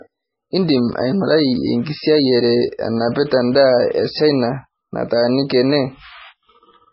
indim aingurai enkisiayiare enapata endaa eshaina nataaniki ene